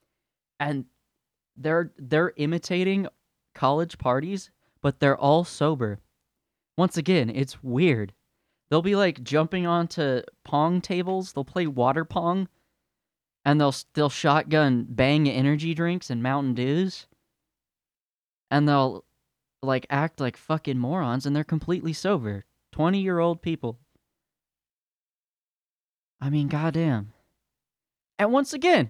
And they're they're imitating college parties, but they're all sober. Once again, it's weird. They'll be like jumping onto pong tables. They'll play water pong, and they'll they'll shotgun bang energy drinks and Mountain Dews, and they'll like act like fucking morons, and they're completely sober. Twenty year old people. I mean, goddamn. And once again,